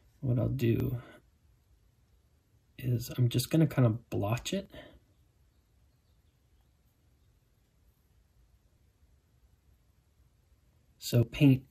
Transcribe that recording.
What I'll do is I'm just going to kind of blotch it. So paint